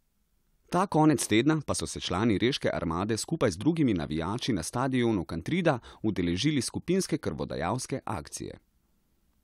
Ta konec tedna pa so se člani reške Armade skupaj z drugimi navijači na stadionu Kantrida udeležili skupinske krvodajalske akcije.